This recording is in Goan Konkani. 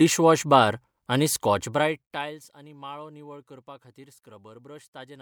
डिशवॉश बार आनी स्कॉच ब्राईट टायल्स आनी माळो निवळ करपा खातीर स्क्रबर ब्रश ताजें